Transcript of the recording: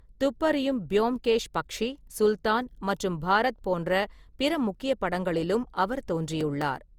துப்பறியும் ப்யோம்கேஷ் பக்ஷி, சுல்தான் மற்றும் பாரத் போன்ற பிற முக்கிய படங்களிலும் அவர் தோன்றியுள்ளார்.